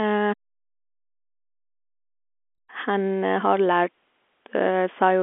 Han har lært seg